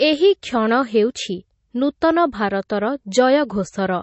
ଏହି କ୍ଷଣ ହେଉଛି 'ନୂତନ ଭାରତର ଜୟଘୋଷ'ର ।